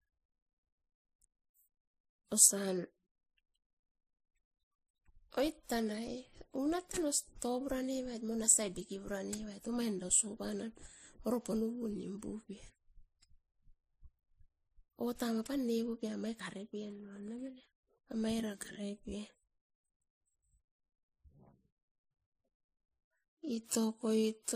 osan oit tan daie, unat tan os topura nevait moi nasai biki pura nevait omainda suaban oit, koropo nupu nimpupian, oatam apan nepu piai amai karepian na mine, amai ran karepian. Itokoi